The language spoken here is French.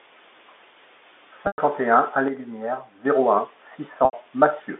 cinquante et un allée Lumière, zéro un, six cents Massieux